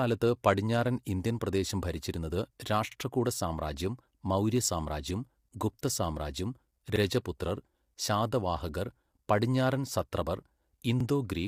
കാലത്ത് പടിഞ്ഞാറൻ ഇന്ത്യൻ പ്രദേശം ഭരിച്ചിരുന്നത് രാഷ്ട്രകൂട സാമ്രാജ്യം, മൗര്യ സാമ്രാജ്യം, ഗുപ്ത സാമ്രാജ്യം, രജപുത്രർ, ശാതവാഹകർ, പടിഞ്ഞാറൻ സത്രപർ, ഇന്തോ ഗ്രീക്ക്,